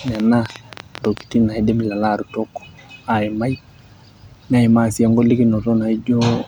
Nena ntokitin naidim lelo arutok aimai. neimaa sii egolikinoto naijo